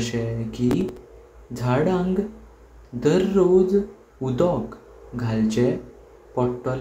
जशे कि झाडांग दररोज उदोक घालचे पडतोले।